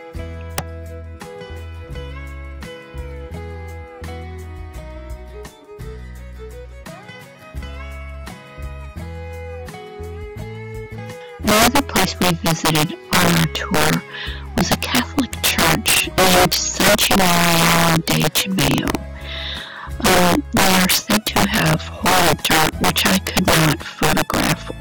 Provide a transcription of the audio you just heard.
Another place we visited on our tour was a Catholic church named Santuario de Chimayo. Um, they are said to have holy dirt, which I could not photograph